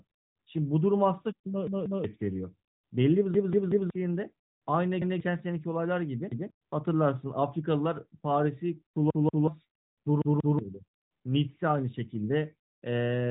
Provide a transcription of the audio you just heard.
Şimdi bu durum aslında şuna sebebiyet veriyor. Belli bir zaman geçtiğinde aynı geçen seneki olaylar gibi hatırlarsın Afrikalılar Paris'i kullanılamaz duruma getirdi. Nice aynı şekilde. Ee,